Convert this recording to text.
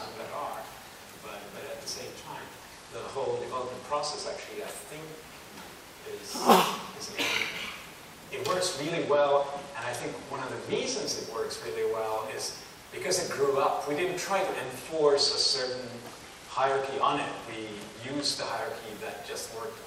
that are. But, but at the same time, the whole development process actually, I think, is, is it works really well, and I think one of the reasons it works really well is because it grew up. We didn't try to enforce a certain hierarchy on it. We used the hierarchy that just worked